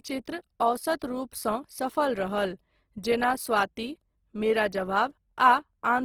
चलचित्र औसत रूपसँ सफल रहल, जेना स्वाती, मेरा जवाब, आ